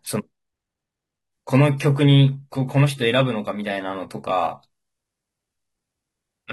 その、この曲にこ、この人選ぶのかみたいなのとか、あ